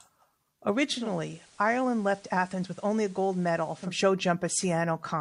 Originally, Ireland left Athens with only a gold medal from show jumper Cian O'Connor.